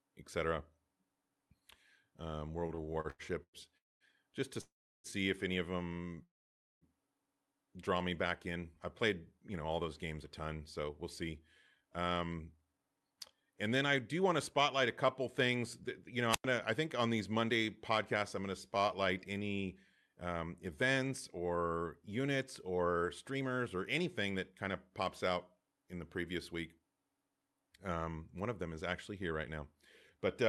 etc. Um, World of Warships, just to see if any of them draw me back in. I played, you know, all those games a ton, so we'll see. Um, and then I do want to spotlight a couple things. That, you know, gonna. I think on these Monday podcasts, I'm gonna spotlight any um, events or units or streamers or anything that kind of pops out in the previous week. Um, one of them is actually here right now. But